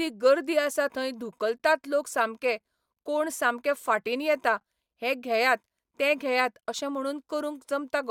गर्दी आसा थंय धुकलतात लोक सामके कोण सामके फाटीन येता हे घेयात ते घेयात तशें म्हणून करूंक जमता गो